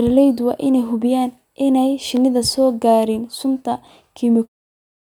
Beeralayda waa in ay hubiyaan in aanay shinnidu soo gaadhin sunta kiimikooyinka